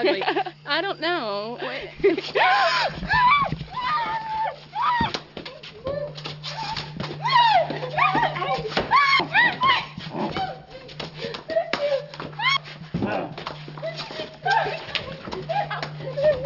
ugly. I don't know.